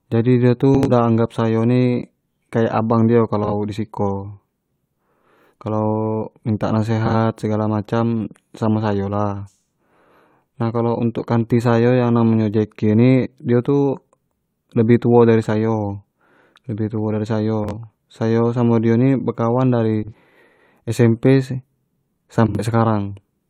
jadi dio tu susah anggap sayo ni kayak abang dio kalua disiko, kalua minta nasehat segalo macam samo sayo lah, nah kalau kanti sayo yang namo yo jeki ni dio tu lebih tuo dari sayo lebih tuo dari sayo, sayo samo dio ni bekawan dari SMP sih sampai sekarang,